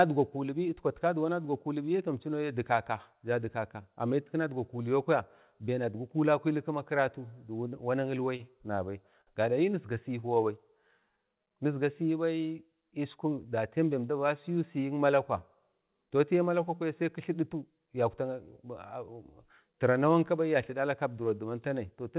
nagdwa kuli biyi, itkwata inchinau da dik kaka amma nadgwa kuliyo kwaya fi nadgwi kuli gima karatu dik wana kil wai nabai gadak ni nizga siyi huwa bai, nizga siyabai askuk datiyan be əmda va siyu siyik malakwa atiyi malakwa sai ki tlidatu ya uktak tira nakwnaba ya tlidala kabdiro diman tanai